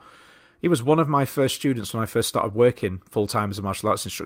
he was one of my first students when I first started working full time as a martial arts instructor